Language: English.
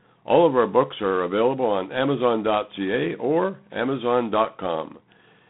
All of our books are available on Amazon.ca or Amazon.com